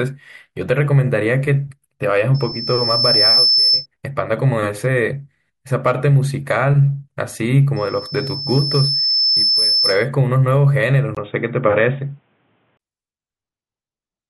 yo te recomendaría que te vayas un poquito más variado, que expanda como ese, esa parte musical, así como de los de tus gustos, y pues pruebes con unos nuevos géneros, no sé qué te parece.